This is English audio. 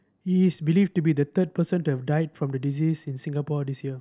he is believed to be the third person to have died from the disease in Singapore this year